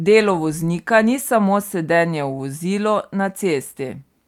Delo voznika ni samo sedenje v vozilu na cesti.